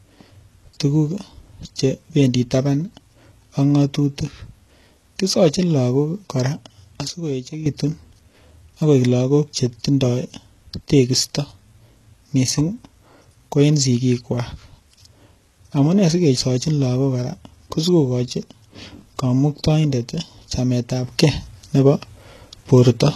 tukuk chebendi taban ak ng'otutik kisochin lakok kora asikoechekitun akoek lakok chetindoi tekisto mising' ko en sikikwak amune sikesochin lakok kora ko sikokochi kamuktoidet chametab kei nebo borto